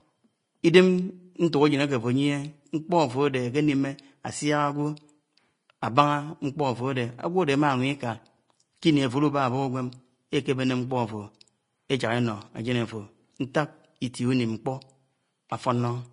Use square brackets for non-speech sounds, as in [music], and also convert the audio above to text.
ugwen ntok-ajen áke áfó ayieh nkpo áfe ede, akanime asiak agwo abaha nkpo afe ede, agwo ade amalung ika, ḱini afe ālubába kē uģweḿ eḱebéne nḱpo afō yak eñe aj́én āfo. ñtat itie [hesitation] unim nkpo afọnọ